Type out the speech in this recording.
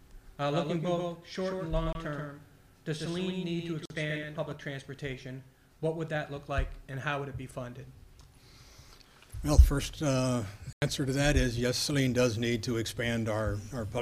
Uh, looking both short and long term, does Saline need to expand public transportation? What would that look like and how would it be funded? Well, first uh, answer to that is yes, Saline does need to expand our, our public